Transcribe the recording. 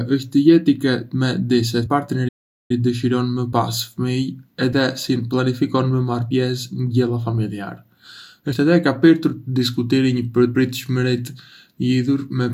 është jetike me di se partneri dëshiron me pasë fëmijë edhe si planifikon me marrë pjesë në gjella familjare. Është edhé e kapirtur të diskutirënj për pritshmëritë lidhur me